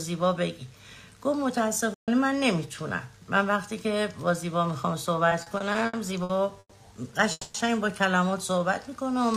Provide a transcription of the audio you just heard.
زیبا بگی گفت متاسفانه من نمیتونم من وقتی که با زیبا میخوام صحبت کنم زیبا قشنگ با کلمات صحبت میکنه و